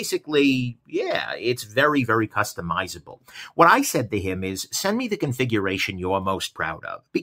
basically, yeah, it's very, very customizable. What I said to him is, send me the configuration you're most proud of.